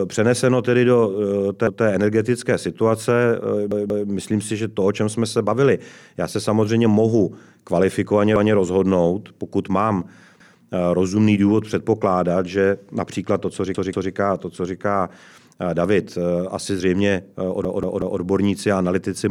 eh, přeneseno tedy do té energetické situace, myslím si, že to, o čem jsme se bavili, já se samozřejmě mohu kvalifikovaně rozhodnout, pokud mám Eh, rozumný důvod předpokládat, že například to, co říká, to, co říká eh, David, eh, asi zřejmě odborníci a analytici